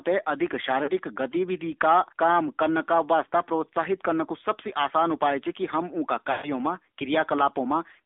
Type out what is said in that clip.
थें अधिक शारीरिक गतिविधि का काम करना का वास्ता प्रोत्साहित करना कू सबसे आसान उपाय च कि हम ऊँका कार्यों मा, क्रियाकलापों मा,